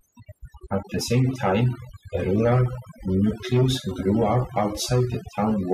At the same time, a rural nucleus grew up outside the town